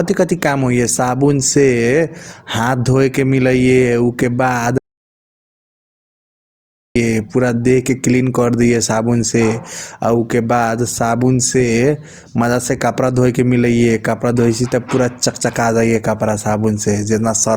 कथी कथी काम होइया साबुन से । हाथ दहोय के मिलैया उकेबाद लागैया । पूरा देह के क्लीन करदीयए साबुन से आ उके बाद साबुन से । मज़ा से कपड़ा ढोयाके मिलैया कपड़ा ढोईसी त पूरा चक चका जाइया । कपड़ा साबुन से जतना सर्फ